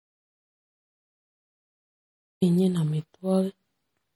kwaninyi amitwogik.